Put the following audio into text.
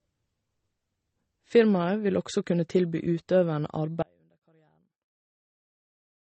Firmaet vil også kunne tilby utøverne arbeid